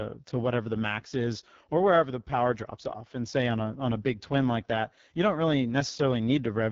to, to whatever the max is or wherever the power drops off. And say on a, on a big twin like that, you don't really necessarily need to rev